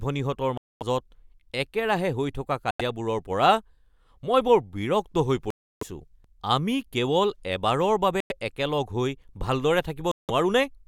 ভাই-ভনীহঁতৰ মাজত একেৰাহে হৈ থকা কাজিয়াবোৰৰ পৰা মই বৰ বিৰক্ত হৈ পৰিছোঁ। আমি কেৱল এবাৰৰ বাবে একেলগ হৈ ভালদৰে থাকিব নোৱাৰোঁনে?